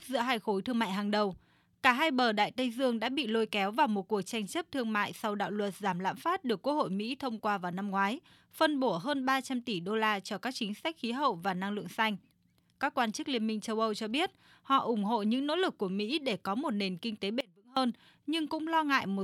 giữa hai khối thương mại hàng đầu. Cả hai bờ Đại Tây Dương đã bị lôi kéo vào một cuộc tranh chấp thương mại sau đạo luật giảm lạm phát được Quốc hội Mỹ thông qua vào năm ngoái, phân bổ hơn 300 tỷ đô la cho các chính sách khí hậu và năng lượng xanh. Các quan chức Liên minh châu Âu cho biết họ ủng hộ những nỗ lực của Mỹ để có một nền kinh tế bền hơn, nhưng cũng lo ngại một